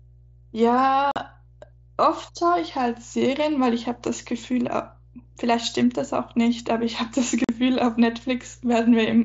Ja, oft schaue ich halt Serien, weil ich habe das Gefühl, au- vielleicht stimmt das auch nicht, aber ich habe das Gefühl, auf Netflix werden wir, im-